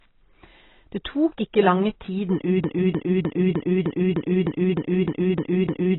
Det tok ikke lange tiden ut